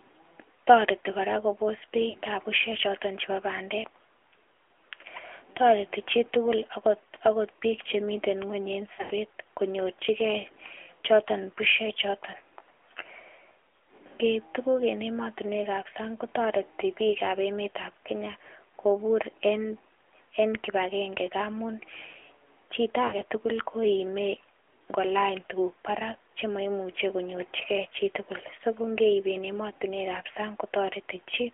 tareti kora Kobos beitab beisiek choton chebo bandek tareti chitugul akot bik chemiten ng'uany en sabet konyorchige choton busiek choton ingeib tuguk en emotinuek kab sang kotareti bikab emeetab Kenya kobur en kibagenge ngamun chito agetugul koime ingolany tuguk barak chemaimuche konyorchike chitugul so ko ngeib en emotinuekab sang kotareti